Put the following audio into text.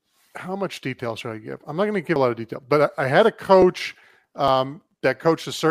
how much detail should I give? I'm not going to give lot of detail, but I, I had a coach um, that coached a certain